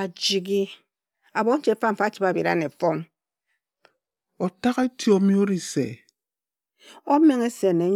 ajighi, abhonche nfa nfa achibhe abhira anne fong, otag eti ome ori se, omenghe se nne